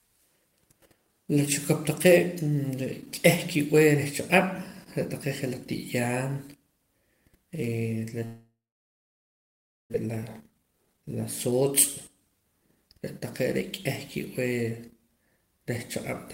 La chikop taqee' re' k'eh kib'ee reh chaq'ab' re' taqee' je' la ti'yaan la laa la sootz' re' taqee' are' k'eh kib'ee reh chaq'ab'